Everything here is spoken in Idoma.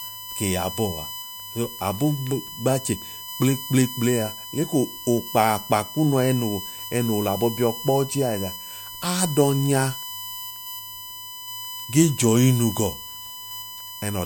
ke yabọa, e abogbache kple kple kplea okpaakpa kunu a ẹnoo l'abọ biọkpọchiidọnya gee jọyinu ẹnọda